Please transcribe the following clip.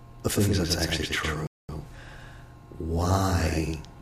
of things that's actually true. Why